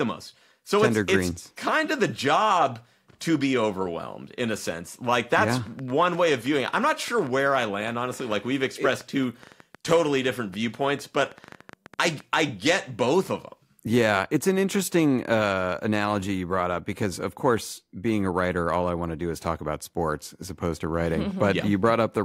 the most so it's, it's, kind of the job to be overwhelmed in a sense. Like that's yeah. one way of viewing it. I'm not sure where I land, honestly. Like we've expressed it, two totally different viewpoints, but I I get both of them. Yeah, it's an interesting uh, analogy you brought up because, of course, being a writer, all I want to do is talk about sports as opposed to writing. Mm-hmm. but yeah. you brought up the